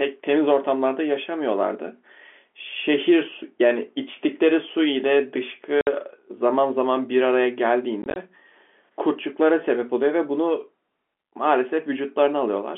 pek temiz ortamlarda yaşamıyorlardı. Şehir su, yani içtikleri su ile dışkı zaman zaman bir araya geldiğinde kurtçuklara sebep oluyor ve bunu maalesef vücutlarına alıyorlar